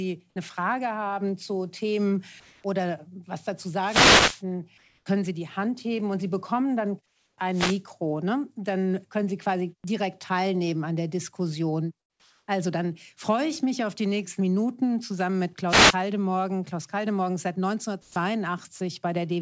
Sie eine Frage haben zu Themen oder was dazu sagen möchten, können Sie die Hand heben und Sie bekommen dann ein Mikro. Ne? Dann können Sie quasi direkt teilnehmen an der Diskussion. Also dann freue ich mich auf die nächsten Minuten zusammen mit Klaus Kaldemorgen. Klaus Kaldemorgen ist seit 1982 bei der